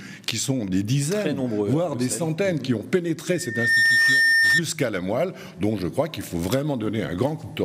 qui sont des dizaines, hein, voire des centaines, qui ont pénétré cette institution jusqu'à la moelle. Donc je crois qu'il faut vraiment donner un grand coup de